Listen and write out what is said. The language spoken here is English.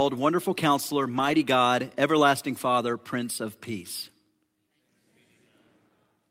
Wonderful Counselor, Mighty God, Everlasting Father, Prince of Peace.